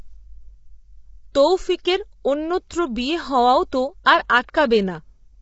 তৌফিকের অন্যত্র বিয়ে হওয়াও তো আর আটকাবে না